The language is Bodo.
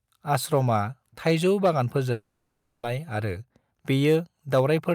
आश्रमा थायजौ बागानफोरजों जानाय आरो बेयो दावरायफोरनि